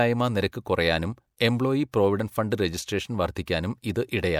നിരക്ക് കുറയാനും employee provident fund registration വർധിക്കാനും ഇത് ഇടയാക്കി.